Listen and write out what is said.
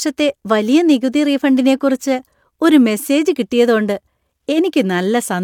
വർഷത്തെ വലിയ നികുതി റീഫണ്ടിനെക്കുറിച്ച് ഒരു മെസേജ് കിട്ടിയതോണ്ട് എനിക്ക് നല്ല